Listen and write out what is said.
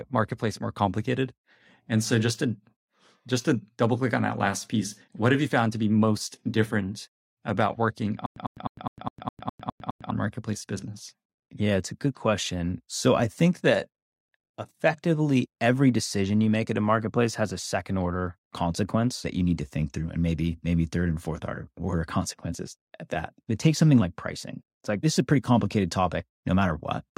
a marketplace more complicated and so just to just to double click on that last piece what have you found to be most different about working non marketplace business? Yeah, it's a good question. So I think that effectively every decision you make at a marketplace has a second order consequence that you need to think through and maybe maybe third and fourth order, consequences at that. It takes something like pricing. It's like this is a pretty complicated topic no matter what.